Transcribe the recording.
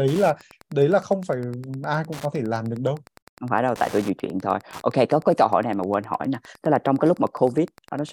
đấy là đấy là không phải ai cũng có thể làm được đâu không phải đâu tại tôi dự chuyện thôi ok có cái câu hỏi này mà quên hỏi nè tức là trong cái lúc mà covid ở đó